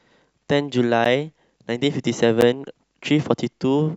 ten July nineteen fifty seven three forty two